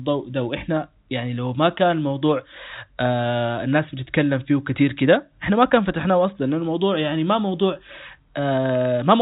الضوء ده واحنا يعني لو ما كان موضوع آه الناس بتتكلم فيه كثير كده احنا ما كان فتحناه اصلا لانه الموضوع يعني ما موضوع آه ما